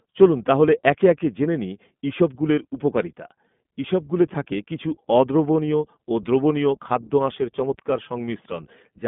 চলুন তাহলে একে একে জেনে নিই ইসবগুলের উপকারিতা। ইসবগুলে থাকে কিছু অদ্রবণীয় ও দ্রবণীয় খাদ্যআঁশের চমৎকার সংমিশ্রণ, যা